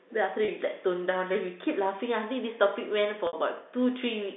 then after that you like tone down then you keep laughing until this topic went for about two three